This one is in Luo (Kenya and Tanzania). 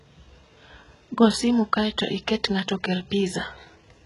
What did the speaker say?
Go simo kae to iket ng'ato okel pizza